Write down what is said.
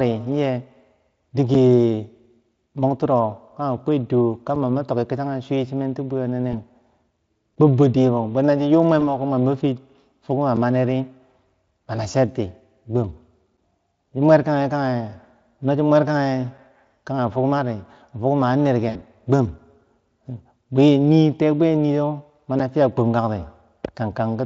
yeh dike moktiro kage kwado kambo mi toki kichage swichinenti buyonene, kwabbo dibo bwanta no chin yum mwer ki mwer bo fid fugma maniri mana cheti gwam, chi mwerkagi kageh no chi mwer kagi kageh fugmah ri fugma an nirken gwam bwir yi tim bwe yizo mana fiyah kwamkati